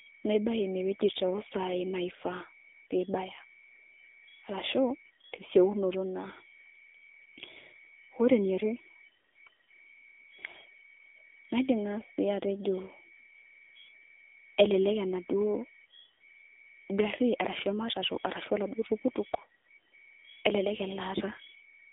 nibaya inewueji tosai naifaa pibaya. Arashu, esieunoto naa. Ore eniare, naidim na si atejo elelek enaduo garri arashu ematatu, arashu oladuo tukutuk, elelek elaata.